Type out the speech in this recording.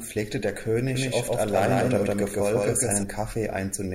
pflegte der König oft allein oder mit Gefolge seinen Kaffee einzunehmen.